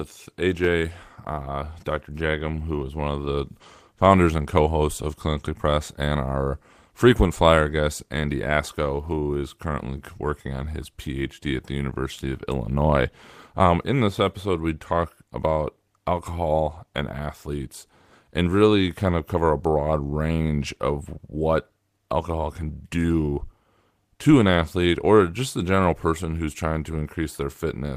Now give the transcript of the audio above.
with AJ, uh, Dr. Jagum, who is one of the founders and co hosts of Clinically Pressed, and our frequent flyer guest, Andy Askow, who is currently working on his PhD at the University of Illinois. Um, in this episode, we talk about alcohol and athletes and really kind of cover a broad range of what alcohol can do to an athlete or just the general person who's trying to increase their fitness.